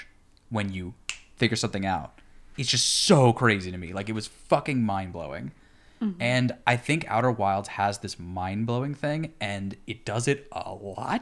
when you figure something out. It's just so crazy to me. Like it was fucking mind blowing. Mm-hmm. And I think Outer Wilds has this mind blowing thing, and it does it a lot.